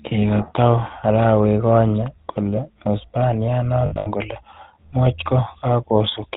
Eng kotou arewekonye, kole mwispaniate noto kole moch ko kakosu